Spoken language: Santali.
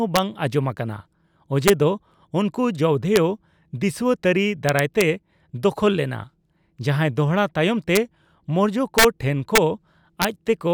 ᱵᱟᱝ ᱟᱸᱡᱚᱢ ᱟᱠᱟᱱᱟ, ᱚᱡᱮᱫᱚ ᱩᱱᱠᱩ ᱡᱳᱣᱫᱷᱮᱭᱚ ᱫᱤᱥᱩᱣᱟᱹ ᱛᱟᱹᱨᱤ ᱫᱟᱨᱟᱭᱛᱮ ᱫᱚᱠᱷᱚᱞ ᱞᱮᱱᱟ, ᱡᱟᱦᱟᱭ ᱫᱚᱲᱦᱟ ᱛᱟᱭᱚᱢᱛᱮ ᱢᱳᱨᱡᱚᱠᱚ ᱴᱷᱮᱱ ᱠᱚ ᱟᱡᱛᱮᱠᱚ